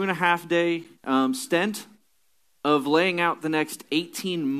and a half day um, stint of laying out the next 18